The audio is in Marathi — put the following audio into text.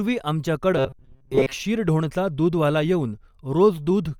आमच्याकडं एक शिरढोणचा दूधवाला येउन रोज दूध